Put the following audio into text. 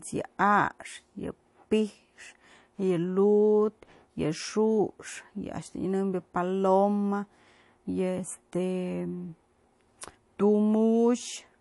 yë a'axë, yë pi'ixë, yë lu'ud, yë xu'ux, yë a'ax dun nyënëmbyë paloma, yë este tu'u mu'uxë,